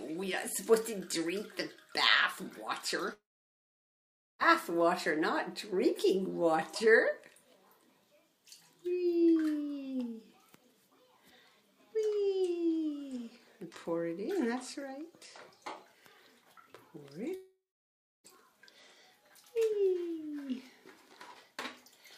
we're not supposed to drink the bath water. bath water, not drinking water. Whee. pour it in, that's right. Pour it Whee.